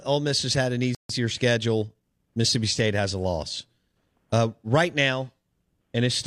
Ole Miss has had an easier schedule. Mississippi State has a loss. Uh, right now, and it's still